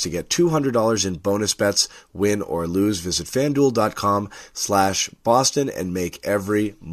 to get $200 in bonus bets, win or lose. Visit fanduel.com slash Boston and make every